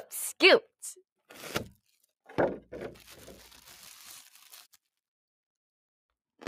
scooped.